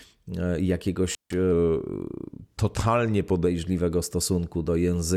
jakiegoś totalnie podejrzliwego stosunku do